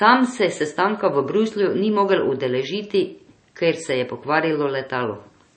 Sam se sestanka v Bruslju ni mogel udeležiti, ker se je pokvarilo letalo.